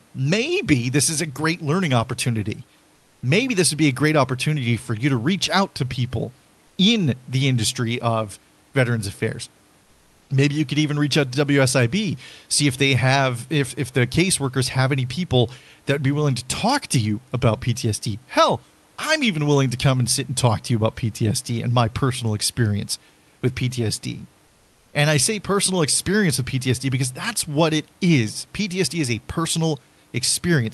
maybe this is a great learning opportunity. Maybe this would be a great opportunity for you to reach out to people in the industry of Veterans Affairs. Maybe you could even reach out to WSIB, see if they have, if if the caseworkers have any people that would be willing to talk to you about PTSD. Hell, I'm even willing to come and sit and talk to you about PTSD and my personal experience with PTSD. And I say personal experience of PTSD because that's what it is. PTSD is a personal experience.